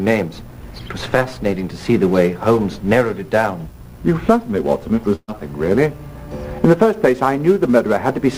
names. It was fascinating to see the way Holmes narrowed it down. You flattered me, Watson. It was nothing, really. In the first place, I knew the murderer had to be